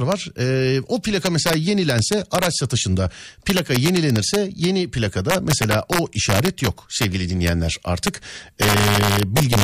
var. E, o plaka mesela yenilense araç satışında plaka yenilenirse yeni plakada mesela o işaret yok sevgili dinleyenler artık. E, bilginiz